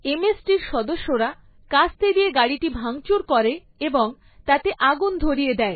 এমএসটির সদস্যরা কাস্তে দিয়ে গাড়িটি ভাঙচুর করে এবং তাতে আগুন ধরিয়ে দেয়।